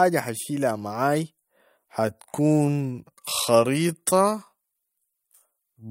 حاجة حشيلها معاي حتكون خريطة